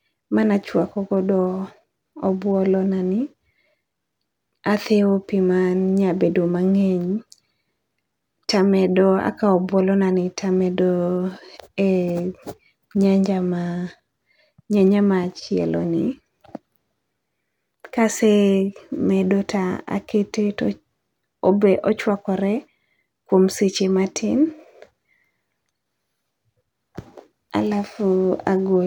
manachwako godo obuolo na ni, athiwo pi ma nya bedo mang'eny. Tamedo akawo obuolo nani tamedo e nyanja ma nyanya machielo ni. Kase medo ta akete to obe ochwakore kuom seche matin, alafu agole.